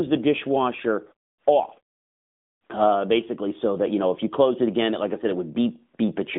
the dishwasher off uh, basically so that you know if you close it again like I said it would beep beep at